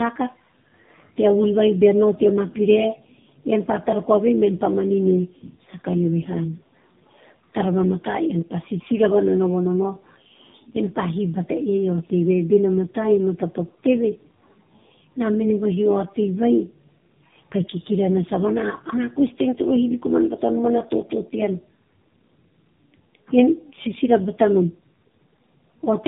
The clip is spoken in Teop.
spaka, tea vuri vai bean nao teama pirae, ean pa tara koave mean pa manin e saka eove hana, tara vamata ean sisira va ranaona, ean pa hivi bata "e a potei vai bene a matai?" O matapaku teve? Ene mene vahio a otei vai kahi kikira nasu avana? Ama question toro hivi komana bata noman a toto tean. Ean sisira batanom, a otei